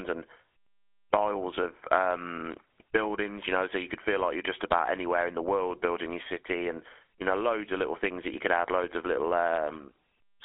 and styles of um, buildings you know so you could feel like you're just about anywhere in the world building your city and you know loads of little things that you could add loads of little um,